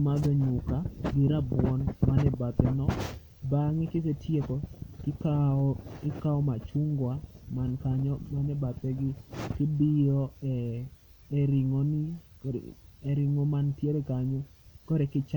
madho nyuka gi rabuon mane bathe no. Bang'e kisetieko ikawo machungwa man kanyo, mane bathe gi, tibiyo e, e ring’o ni e ring'o mantiere kanyo korekicham